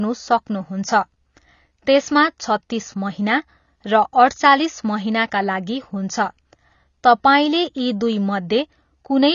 सक्नुहुन्छ, त्यसमा छत्तिस महिना र अठचालिस महिनाका लागि हुन्छ, तपाईँले यी दुईमध्ये कुनै